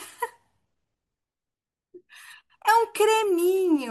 É um creminho.